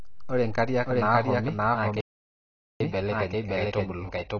ore nkariak naahumi naa keiblekeny inkaitubulu.